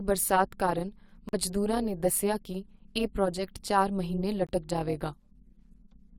ਬਰਸਾਤ ਕਾਰਨ ਮਜ਼ਦੂਰਾਂ ਨੇ ਦੱਸਿਆ ਕੀ ਇਹ ਪ੍ਰਾਜੈਕਟ ਚਾਰ ਮਹੀਨੇ ਲਟਕ ਜਾਵੇਗਾ